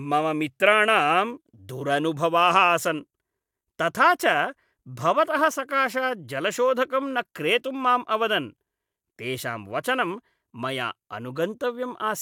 मम मित्राणां दुरनुभवाः आसन्, तथा च भवतः सकाशात् जलशोधकं न क्रेतुं माम् अवदन्, तेषां वचनं मया अनुगन्तव्यम् आसीत्।